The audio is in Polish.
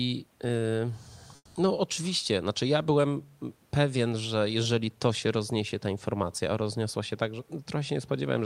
Yy, yy no oczywiście, znaczy ja byłem pewien, że jeżeli to się rozniesie, ta informacja, a rozniosła się tak, że trochę się nie spodziewałem,